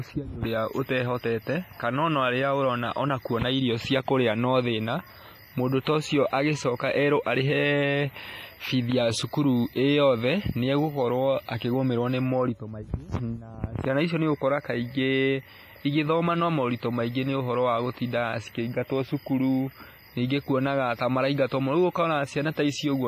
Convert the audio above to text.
mũciari ũrĩa ũtehotete, kana ona arĩa ũrona ona kuona irio cia kũrĩa no thĩna, mũndũ ta ũcio agĩcoka eerwo arĩhe bithi ya cukuru ĩĩ yothe, nĩ egũkorwo akĩgũmĩrwo nĩ moritũ maingĩ. Na, ciana icio nĩ ũgũkora kaingĩ igĩthoma na moritũ maingĩ nĩ ũhoro wa gũtindaga cikĩingatwo cukuru, rĩngĩ kuonaga ta maraingatwo mũno. Rĩu ũkona ciana ta ici ũguo,